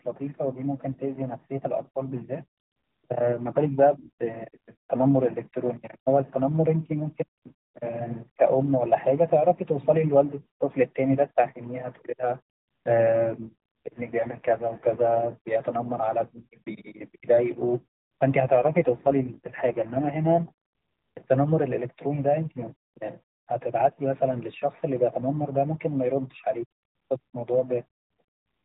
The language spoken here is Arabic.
لطيفه ودي ممكن تاذي نفسيه الاطفال بالذات آه، ما بالك بقى ب- بالتنمر الالكتروني يعني هو التنمر انت ممكن آه، كأم ولا حاجه تعرفي توصلي لوالده الطفل التاني ده تفهميها تقولي لها آه، ابنك بيعمل كذا وكذا بيتنمر على ابني بي- بيضايقه فانت هتعرفي توصلي للحاجه انما هنا التنمر الالكتروني ده انت م- يعني هتبعتي مثلا للشخص اللي بيتنمر ده ممكن ما يردش عليك خد الموضوع ب